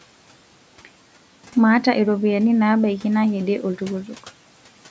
maata iropiani naabaiki nakedie oltukutuk